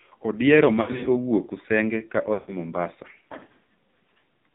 Odiero mane owuok Usenge ka Mombasa